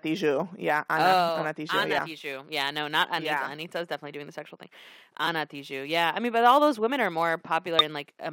Tijoux. Yeah, Anna, oh, Ana Tijoux. Anna yeah. Tijoux. Yeah, no, not Anitta. Yeah. Anitta's definitely doing the sexual thing. Ana Tijoux. Yeah, I mean, but all those women are more popular in like a,